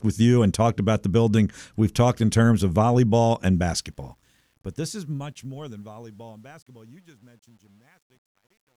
with you and talked about the building, we've talked in terms of volleyball and basketball. But this is much more than volleyball and basketball. You just mentioned gymnastics. I didn't know